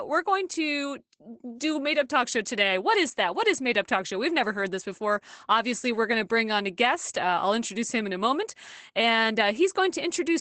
we're going to do Made Up Talk Show today. What is that? What is Made Up Talk Show? We've never heard this before. Obviously, we're going to bring on a guest. Uh, I'll introduce him in a moment. And uh, he's going to introduce